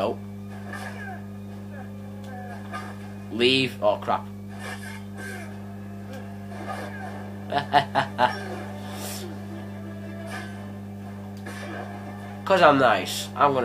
No. Leave. Oh, crap. Because I'm nice. I'm going